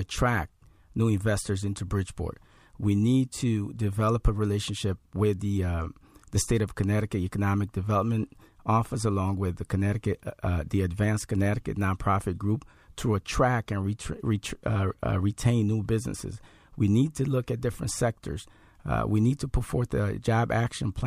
attract new investors into Bridgeport we need to develop a relationship with the uh, the state of Connecticut Economic Development Office, along with the Connecticut uh, uh the Advanced Connecticut nonprofit group, to attract and retra- uh, uh, retain new businesses. We need to look at different sectors. Uh, we need to put forth a job action